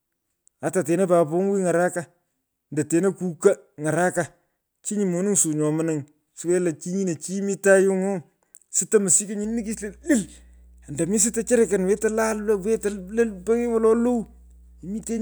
ata teno kuku. ng’araka. chinyi moning suu nyo mniny. suwinenyii lo chi nyino chi mi tayung’u. sutoi msiko nyini nukis lo lol ando mi sutoi cherokon wetei lalwa. weteiplal peghee wolo low. Imitenyi